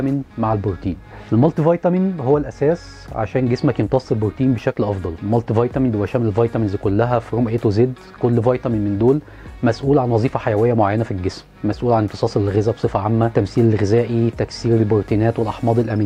مع البروتين المالتي فيتامين هو الاساس عشان جسمك يمتص البروتين بشكل افضل المالتي فيتامين بيبقى شامل الفيتامينز كلها فروم اي تو زد كل فيتامين من دول مسؤول عن وظيفه حيويه معينه في الجسم مسؤول عن امتصاص الغذاء بصفه عامه تمثيل الغذائي تكسير البروتينات والاحماض